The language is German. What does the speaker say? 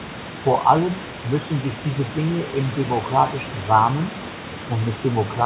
Vor allem müssen sich diese Dinge im demokratischen Rahmen und mit demokratischen